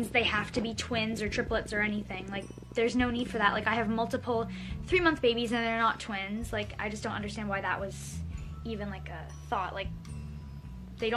they have to be twins or triplets or anything. Like there's no need for that. Like I have multiple three month babies and they're not twins. Like I just don't understand why that was even like a thought. Like they don't